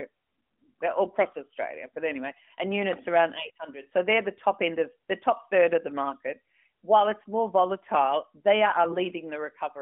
all across Australia, but anyway, and units around 800. So they're the top end of the top third of the market. While it's more volatile, they are leading the recovery